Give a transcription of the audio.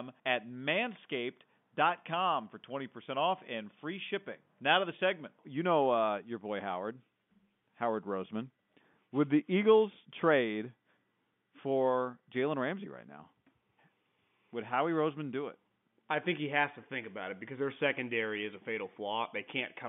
at manscaped.com for 20% off and free shipping. Now to the segment. You know uh, your boy Howard, Howard Roseman. Would the Eagles trade – for Jalen Ramsey right now? Would Howie Roseman do it? I think he has to think about it because their secondary is a fatal flaw. They can't